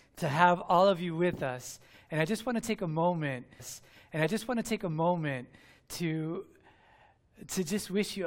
to have all of you with us. And I just want to take a moment to, to just wish you